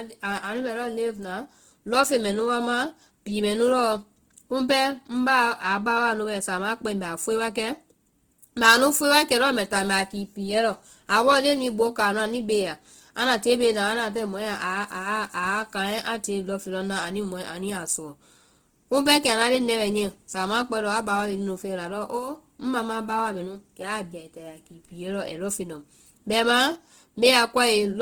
bɛ lɔɔ live na lɔŋfeŋ mɛ nu wa ma pii mɛnu lɔɔ. Kumu pɛɛ ŋba a báwaa nu bɛ samaã a kpɛe mbɛ a fue wa kɛ, mbɛ anu fue wa kɛ lɔɔ mbɛ ta mbɛ a kii piɛ lɔ, a bɔɔ leŋɛ nu boo ka anua anuĩ bee ya, anda tie bee na anda tae mɔɛ a kaŋɛ a tie lɔŋfeŋ lɔŋ na anui mɔɛ-anuĩ ya sɔɔ. Kumu pɛɛ kɛma na leŋlɛɛ bɛ ninyɛ, samaã a kpɛe lɔɔ a báwaa mɛ nu nu fɛe lɔɔ, a oo ŋmama a báwaa mɛ nu, kɛ a bii ai taa a ya kii piiɛ lɔ ai lɔŋfeŋ lɔŋ. Bɛimaã, mbe a koae?